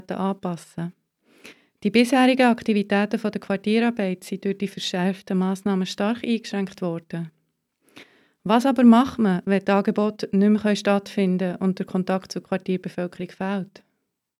anpassen. Die bisherigen Aktivitäten der Quartierarbeit sind durch die verschärften Massnahmen stark eingeschränkt worden. Was aber macht man, wenn die Angebote nicht mehr stattfinden und der Kontakt zur Quartierbevölkerung fehlt?